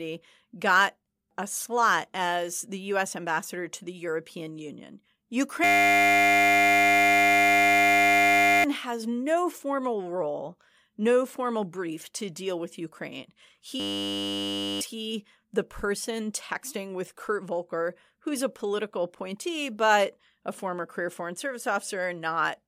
got a slot as the U.S. ambassador to the European Union. Ukraine has no formal role, no formal brief to deal with Ukraine. He's he the person texting with Kurt Volker, who's a political appointee, but a former career foreign service officer, not